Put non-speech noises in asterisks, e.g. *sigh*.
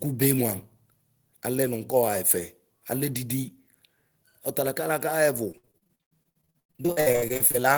Sukube mua alɛnu kɔɣa ɛfe alɛ didi. Ɔtala kalu akaɣɛvʋ. Du *hesitation* ɣɛfɛ la